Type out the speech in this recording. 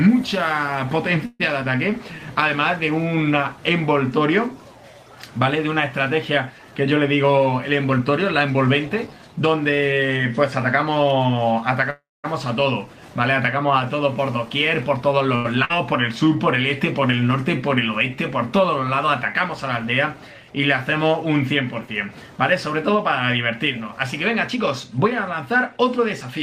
mucha potencia de ataque. Además de un envoltorio, ¿vale? De una estrategia que yo le digo el envoltorio, la envolvente donde pues atacamos, atacamos a todo. ¿vale? Atacamos a todo por doquier, por todos los lados, por el sur, por el este, por el norte, por el oeste, por todos los lados, atacamos a la aldea y le hacemos un 100%, ¿vale? Sobre todo para divertirnos. Así que venga chicos, voy a lanzar otro desafío.